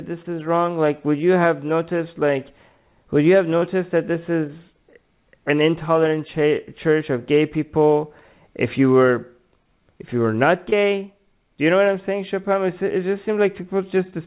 this is wrong. Like, would you have noticed, like, would you have noticed that this is an intolerant ch- church of gay people if you were, if you were not gay? Do you know what I'm saying, Chopin? It just seems like people just